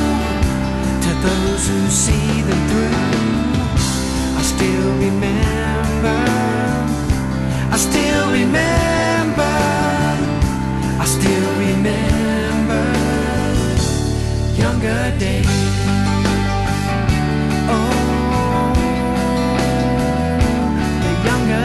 to those who see them through. day.